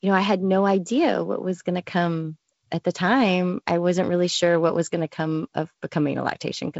you know, I had no idea what was going to come at the time. I wasn't really sure what was going to come of becoming a lactation